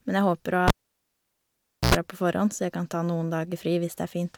Men jeg håper å ha på forhånd så jeg kan ta noen dager fri hvis det er fint